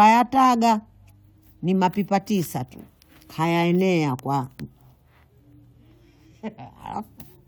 Ukayataga ni mapipa tisa tu, hayaenei akwa halafu